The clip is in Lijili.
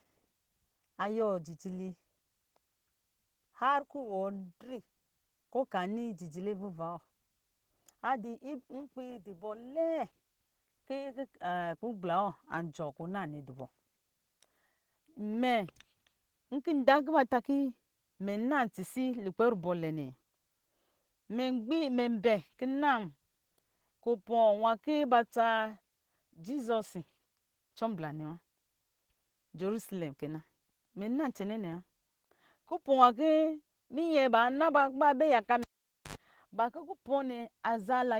ayɔ ji jili kɔwɔ dri kɔ̄ ka ni jijili vuva wɔ nlpi dibɔ lɛɛ ki kugbla wɔ jɔ kɔ̄ na nɛ dibɔ, mɛ nkɔ ba ta kɔ̄ mɛ na cisi lukpɛ rubɔ̄ lɛ mɛ bɛ kɔ̄ nacɛ kɔ̄ ba tsa jizusi cɔmblanɛ wa, jɔrisɛle kɛna mɛ na cɛnɛ wa kupɔ nwa kɔ̄ mingɛ bana ba kɔ̄ ba bɛ yaka ba kɔ̄ kupɔ̄ nɛ aza na